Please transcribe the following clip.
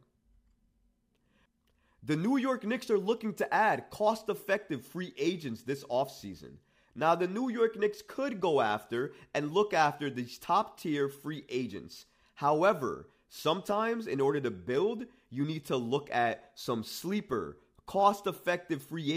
The New York Knicks are looking to add cost effective free agents this offseason. Now, the New York Knicks could go after and look after these top tier free agents. However, sometimes in order to build, you need to look at some sleeper, cost effective free